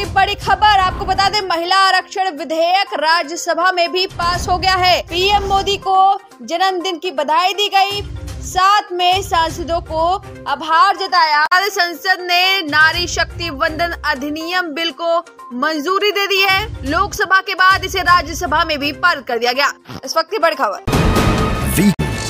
बड़ी खबर आपको बता दें महिला आरक्षण विधेयक राज्यसभा में भी पास हो गया है पीएम मोदी को जन्मदिन की बधाई दी गई साथ में सांसदों को आभार जताया बता दें संसद ने नारी शक्ति वंदन अधिनियम बिल को मंजूरी दे दी है लोकसभा के बाद इसे राज्यसभा में भी पारित कर दिया गया इस वक्त की बड़ी खबर वीके न्यूज